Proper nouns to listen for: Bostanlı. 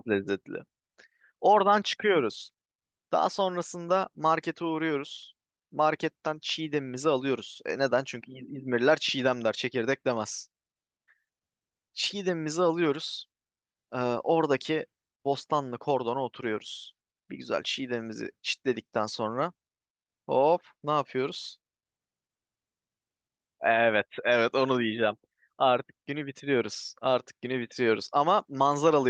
lezzetli. Oradan çıkıyoruz. Daha sonrasında markete uğruyoruz. Marketten çiğdemimizi alıyoruz. E neden? Çünkü İz- İzmirliler çiğdem der, çekirdek demez. Çiğdemimizi alıyoruz. Ee, oradaki bostanlı kordona oturuyoruz. Bir güzel çiğdemimizi çitledikten sonra hop ne yapıyoruz? Evet, evet onu diyeceğim. Artık günü bitiriyoruz. Artık günü bitiriyoruz. Ama manzaralı